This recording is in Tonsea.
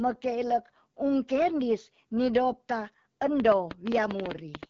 meke ilek um kendis nidekta endo wia muri